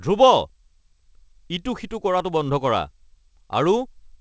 ধ্ৰুৱ, ইটো সিটো কৰাটো বন্ধ কৰা আৰু